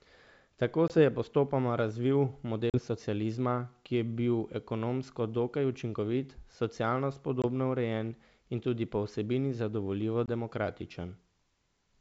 Tako se je postopoma razvil model socializma, ki je bil ekonomsko dokaj učinkovit, socialno spodobno urejen in tudi po vsebini zadovoljivo demokratičen.